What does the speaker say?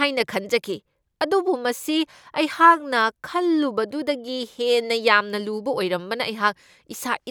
ꯍꯥꯏꯅ ꯈꯟꯖꯈꯤ, ꯑꯗꯨꯕꯨ ꯃꯁꯤ ꯑꯩꯍꯥꯛꯅ ꯈꯜꯂꯨꯕꯗꯨꯗꯒꯤ ꯍꯦꯟꯅ ꯌꯥꯝꯅ ꯂꯨꯕ ꯑꯣꯏꯔꯝꯕꯅ ꯑꯩꯍꯥꯛ ꯏꯁꯥ